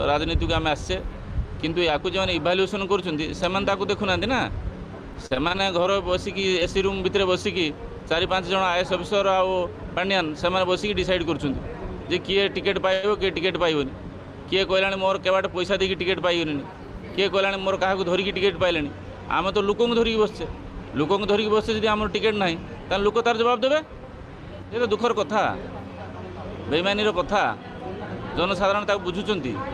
ରାଜନୀତିକୁ ଆମେ ଆସିଛେ କିନ୍ତୁ ୟାକୁ ଯେଉଁମାନେ ଇଭାଲ୍ୟୁଏସନ୍ କରୁଛନ୍ତି ସେମାନେ ତାକୁ ଦେଖୁନାହାନ୍ତି ନା ସେମାନେ ଘର ବସିକି ଏସି ରୁମ୍ ଭିତରେ ବସିକି ଚାରି ପାଞ୍ଚ ଜଣ ଆଇ ଏସ୍ ଅଫିସର ଆଉ ପାଣ୍ଡିଆନ୍ ସେମାନେ ବସିକି ଡିସାଇଡ଼୍ କରୁଛନ୍ତି ଯେ କିଏ ଟିକେଟ୍ ପାଇବ କିଏ ଟିକେଟ୍ ପାଇବନି କିଏ କହିଲାଣି ମୋର କେବାଟେ ପଇସା ଦେଇକି ଟିକେଟ୍ ପାଇଗଲିଣି କିଏ କହିଲାଣି ମୋର କାହାକୁ ଧରିକି ଟିକେଟ୍ ପାଇଲେଣି ଆମେ ତ ଲୋକଙ୍କୁ ଧରିକି ବସିଛେ ଲୋକଙ୍କୁ ଧରିକି ବସିଛେ ଯଦି ଆମର ଟିକେଟ୍ ନାହିଁ ତାହେଲେ ଲୋକ ତା'ର ଜବାବ ଦେବେ ଏ ତ ଦୁଃଖର କଥା ବେମାନୀର କଥା ଜନସାଧାରଣ ତାକୁ ବୁଝୁଛନ୍ତି